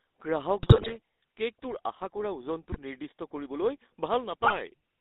গ্ৰাহকজনে কে'কটোৰ আশা কৰা ওজনটো নিৰ্দিষ্ট কৰিবলৈ ভাল নাপায়।